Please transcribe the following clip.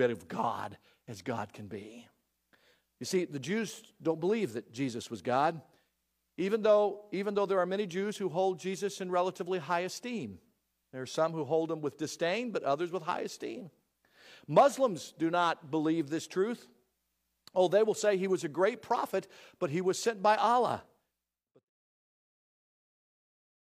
bit of God as God can be. You see, the Jews don't believe that Jesus was God. Even though, even though there are many Jews who hold Jesus in relatively high esteem, there are some who hold him with disdain, but others with high esteem. Muslims do not believe this truth. Oh, they will say he was a great prophet, but he was sent by Allah. But they vigorously deny that he is